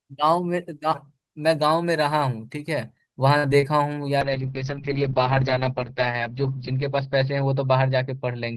गांव में गा, मैं गांव में रहा हूँ ठीक है वहां देखा हूँ यार एजुकेशन के लिए बाहर जाना पड़ता है अब जो जिनके पास पैसे हैं वो तो बाहर जाके पढ़ लेंगे